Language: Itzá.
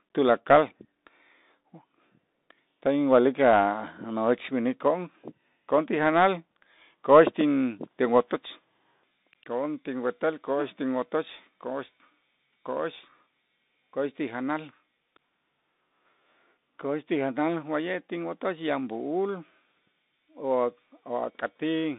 tulakal tan inwa'lik a' nojoch winiko'on ko'on ti janal ko'ox tin- tinwotoch, ko'on tinwetel, ko'ox tinwotoch, ko'ox ko'ox ko'ox ti janal ko'ox ti janal wa'ye' tinwotoch yan b'u'ul o- o ak'atij